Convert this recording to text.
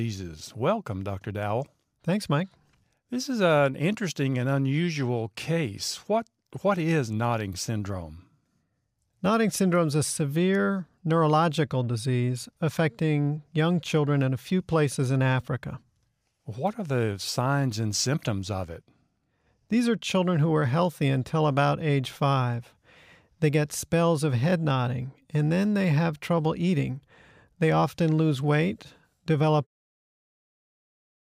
Diseases. Welcome, Dr. Dowell. Thanks, Mike. This is an interesting and unusual case. What, what is Nodding syndrome? Nodding syndrome is a severe neurological disease affecting young children in a few places in Africa. What are the signs and symptoms of it? These are children who are healthy until about age five. They get spells of head nodding, and then they have trouble eating. They often lose weight, develop other seizure like activities,